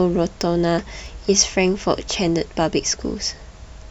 rotunda is Frankfort chanted public schools